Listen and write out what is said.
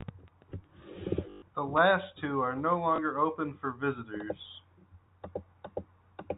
The last two are no longer open for visitors.